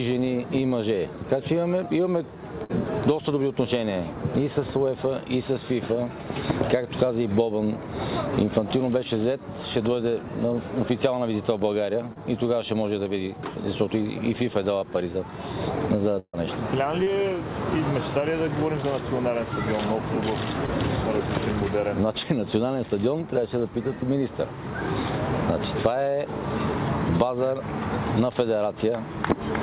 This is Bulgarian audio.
жени, и мъже. Така че имаме, имаме доста добри отношения и с УЕФА, и с ФИФА както каза и Бобан, инфантилно беше взет, ще дойде на официална визита в България и тогава ще може да види, защото и FIFA е дала пари за, за това нещо. Плян ли е и мечта ли е да говорим за национален стадион, нов в различен модерен? Значи национален стадион трябваше да питат министър. Значи това е база на федерация,